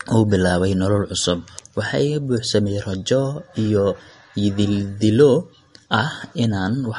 uu bilaabay nolol cusub. Waxaa iga buuxsamay rajo iyo yididiilo ah inaan wax